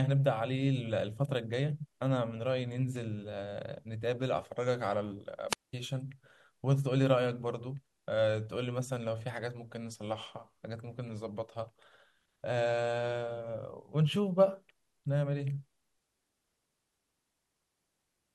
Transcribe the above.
هنبدأ عليه ال- الفترة الجاية أنا من رأيي ننزل آه، نتقابل أفرجك على الابليكيشن وأنت تقولي رأيك برضو آه، تقولي مثلا لو في حاجات ممكن نصلحها حاجات ممكن نظبطها آه، ونشوف بقى نعمل ايه